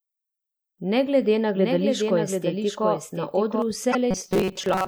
Ne glede na gledališko estetiko, na odru vselej stoji človek: